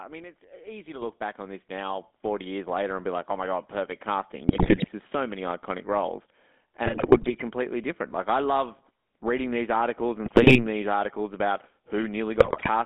I mean, it's easy to look back on this now, 40 years later, and be like, oh my God, perfect casting. You do this with so many iconic roles, and it would be completely different. Like, I love reading these articles and seeing these articles about who nearly got cast